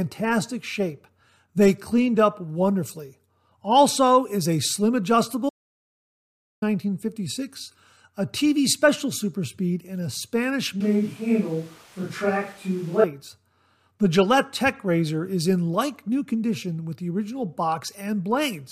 fantastic shape. They cleaned up wonderfully. Also is a slim adjustable 1956, a TV special Super Speed, and a Spanish made handle for track two blades. The Gillette Tech Razor is in like new condition with the original box and blades.